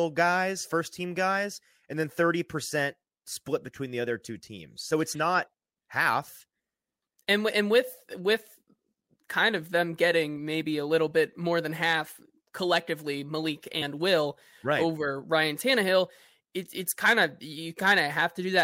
guys, first team guys, and then 30% split between the other two teams. So it's not half. And and with with kind of them getting maybe a little bit more than half collectively Malik and Will right. over Ryan Tannehill, It's it's kind of you kind of have to do that